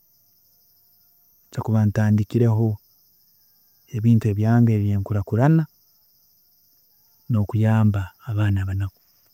njya kuba ntandikireho ebintu ebyange ebyenkurakurana nokuyamba abaana abanaku